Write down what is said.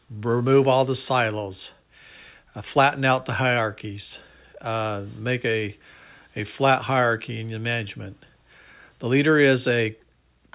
remove all the silos, uh, flatten out the hierarchies, uh, make a, a flat hierarchy in your management. The leader is a